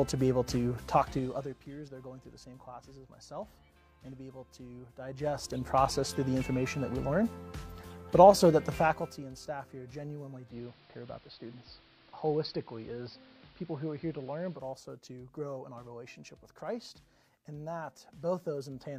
to be able to talk to other peers that are going through the same classes as myself and to be able to digest and process through the information that we learn, but also that the faculty and staff here genuinely do care about the students. Holistically is people who are here to learn, but also to grow in our relationship with Christ and that, both those in